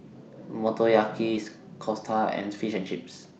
Motoyaki Kofta and Fish and Chips